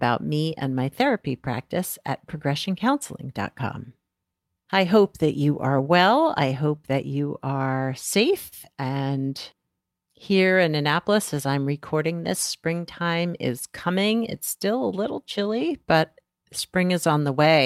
about me and my therapy practice at progressioncounseling.com. I hope that you are well. I hope that you are safe and here in Annapolis as I'm recording this. Springtime is coming. It's still a little chilly, but spring is on the way.